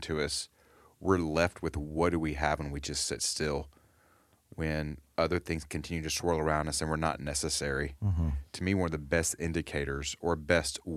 into us, we're left with what do we have and we just sit still, when other things continue to swirl around us and we're not necessary. Mm-hmm. To me, one of the best indicators or best